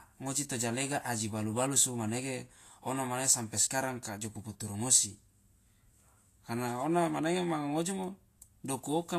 ngoji tojalega aji balu balusu manege ona manege sampe skarang kajo puputurungosi karna ona manege manga ngojomo doku oka